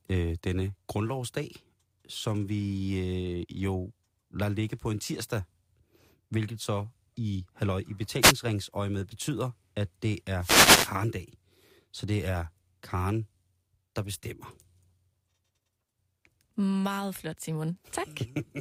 øh, denne grundlovsdag, som vi øh, jo lader ligge på en tirsdag, hvilket så i Halløj i øje med betyder, at det er Karendag. Så det er Karen, der bestemmer. Meget flot, Simon. Tak.